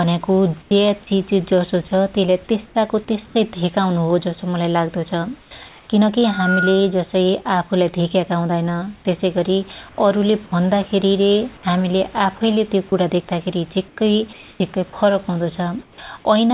भन्याको ज्या चिज जसो छ त्यइलाई त्यस्साको त्यस्सई धेकाउनु हो जसो मुलाई लाग्दो छ । किनकि हामिले जसै आफुलाई धेक्याका हुदाईन त्यसैगरी अरुले भन्दा खेरी रे हामीले आफैले त्यो कुणा देक्ताखेरी झिक्कै झिक्कै फरक हुदोछ । एैना